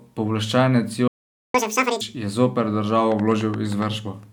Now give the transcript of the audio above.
pooblaščenec Jožef Šafarič je zoper državo vložil izvršbo.